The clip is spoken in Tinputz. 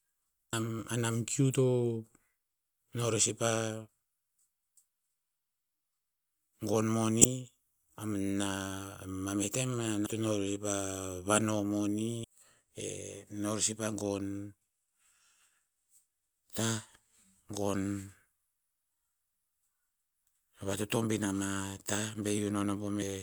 nam- a nam kiu to no rer si pa gon moni am na ma meh tem a to no rer pa vano moni, ee no rer si pa gon tah, gon, vatotobin ama tah be iu no nom po meh-